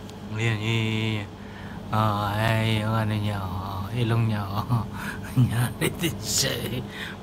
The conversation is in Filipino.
Yan, yan, yan. Oh, ay, yung ano niya, oh, ilong niya, oh. Nangyari din siya eh.